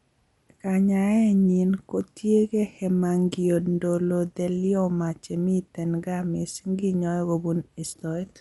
Kanyaet nyi kotiegei hemangioendothelioma chemitei nga mising kinyoe kobun istoet